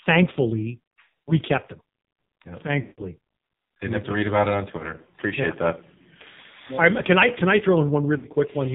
thankfully, we kept them. Yep. Thankfully, didn't have to read about it on Twitter. Appreciate yeah. that. I'm, can I can I throw in one really quick one